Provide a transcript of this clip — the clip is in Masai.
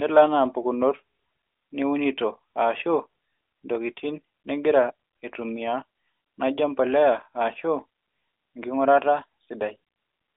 nelo enaa impukunot niunito aashu intokitin nigira aitumia naaijo empolea aashu enking'urata sidai